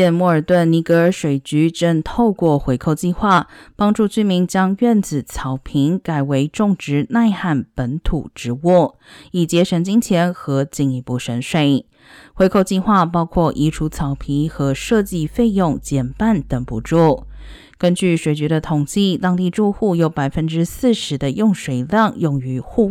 莫尔顿尼格尔水局正透过回扣计划，帮助居民将院子草坪改为种植耐旱本土植物，以节省金钱和进一步省水。回扣计划包括移除草皮和设计费用减半等补助。根据水局的统计，当地住户有百分之四十的用水量用于户